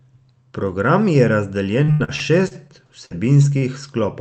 Program je razdeljen na šest vsebinski sklopov.